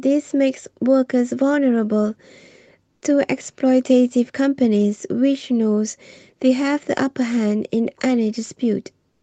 this makes workers vulnerable to exploitative companies which know they have the upper hand in any dispute